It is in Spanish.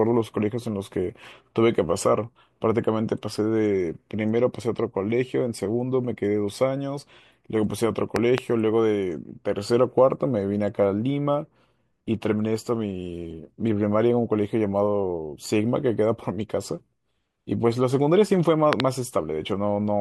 los colegios en los que tuve que pasar. Prácticamente pasé de, primero pasé a otro colegio, en segundo me quedé dos años, luego pasé a otro colegio, luego de tercero a cuarto me vine acá a Lima y terminé esto mi, mi primaria en un colegio llamado Sigma que queda por mi casa. Y pues la secundaria sí fue más, más estable, de hecho no, no